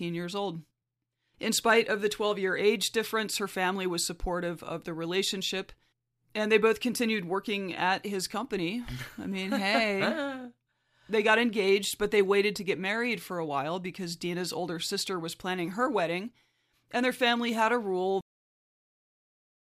years old. In spite of the 12 year age difference, her family was supportive of the relationship and they both continued working at his company. I mean, hey. They got engaged, but they waited to get married for a while because Dina's older sister was planning her wedding, and their family had a rule